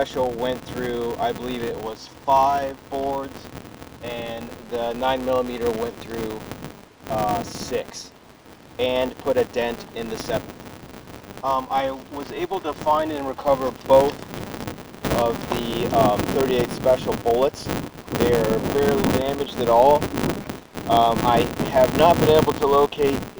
Special went through, I believe it was five boards, and the 9mm went through uh, six and put a dent in the seventh. Um, I was able to find and recover both of the um, 38 special bullets. They are barely damaged at all. Um, I have not been able to locate